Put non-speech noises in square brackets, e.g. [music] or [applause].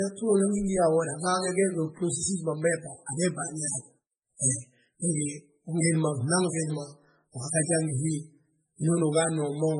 bbúru unan gí ngi hi ma awuda, [unintelligible] a bee bayaati, he wee wi ngédima fnaŋi fiindi ma, uga gaji ngi hi, winooni ugaadni umanwi